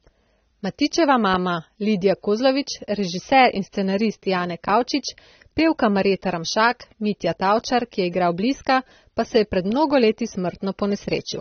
Matičeva mama Lidija Kozlovič, režiser in scenarist Jane Kavčič, pevka Marjeta Ramšak, Mitja Tavčar, ki je igral Bliska, pa se je pred mnogo leti smrtno ponesrečil.